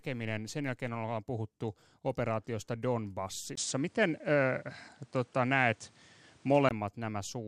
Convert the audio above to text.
tekeminen. Sen jälkeen ollaan puhuttu operaatiosta Donbassissa. Miten äh, tota, näet molemmat nämä